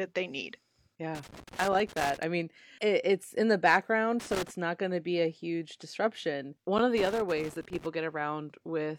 that they need. Yeah. I like that. I mean, it, it's in the background, so it's not going to be a huge disruption. One of the other ways that people get around with